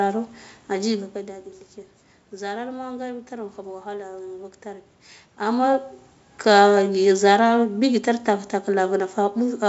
zararo ajigaku daɗi ndiken zaarma nja itir khaba wakhala in vak to bi amma ka ya zar bigitar tak taka larana fa